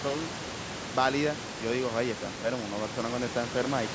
razón. válida, yo digo, oye, está enfermo, una persona cuando está enferma hay que,